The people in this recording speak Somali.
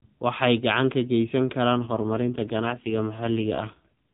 Waxay gacan ka geysan karaan horumarinta ganacsiyada maxalliga ah.